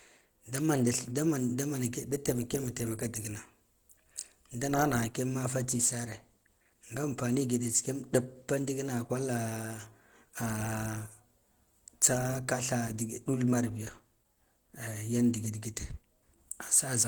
damanda thir damanda munabe da temkeyan tamaka digina da nigha ne ha kiyan fatsi sare nga ampani giɗa tsi kiya m ɗappa ndikina kwala ah tsa katha dul mar bi ya yan digid digite a sa